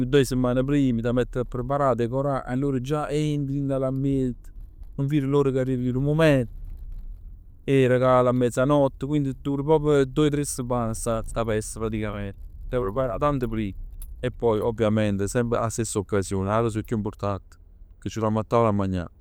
doje semman prima t' 'a mettere a preparà, a decorà. Allor ij già dint a l'ambiente. Nun vir l'ora che arriv chillu mument. 'E regali a mezzanott. Dura proprio doje o tre semman sta fest praticamente. T' 'a preparà tanto prim. E poi ovviamente semp 'a stessa occasion. 'A cosa chiù important è che ci truvamm a tavola a magnà.